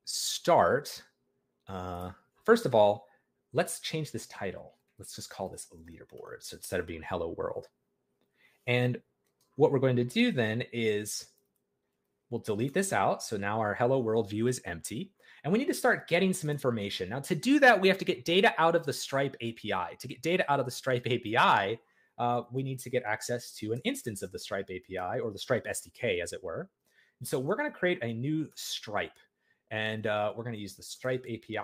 start. Uh, first of all, let's change this title. Let's just call this a leaderboard. So instead of being Hello World. And what we're going to do then is we'll delete this out. So now our Hello World view is empty. And we need to start getting some information. Now, to do that, we have to get data out of the Stripe API. To get data out of the Stripe API, uh, we need to get access to an instance of the Stripe API or the Stripe SDK, as it were. And so we're going to create a new Stripe. And uh, we're going to use the Stripe API